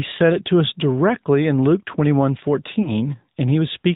said it to us directly in Luke 21 14, and he was speaking